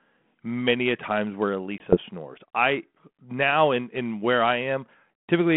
many a times where Alisa snores. I now in in where I am, typically